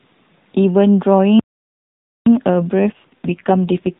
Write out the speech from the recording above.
even drawing a breath became difficult